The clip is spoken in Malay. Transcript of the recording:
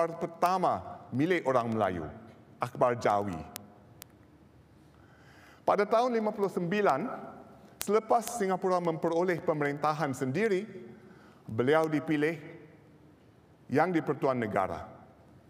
pertama milik orang Melayu, akhbar Jawi. Pada tahun 59, selepas Singapura memperoleh pemerintahan sendiri, beliau dipilih yang di-Pertuan Negara.